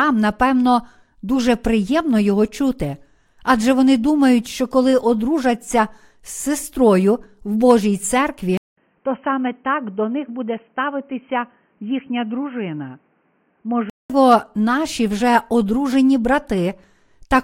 напевно, дуже приємно його чути, адже вони думають, що коли одружаться з сестрою в Божій церкві, то саме так до них буде ставитися їхня дружина. Можливо, наші вже одружені брати